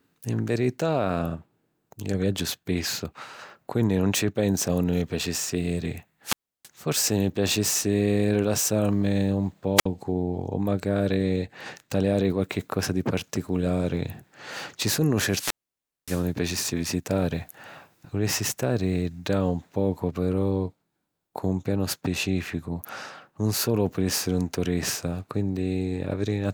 in virità, jo viaggiu spissu quinni nun ci pensu a unni mi piacissi jiri. Forsi mi piacissi rilassàrimi un pocu o macari taliari quarchi cosa di particulari. Ci sunnu piacissi visitari. Vulissi stari ddà un pocu però cu un pianu specìficu, non sulu èssiri un turista. Quinni aviri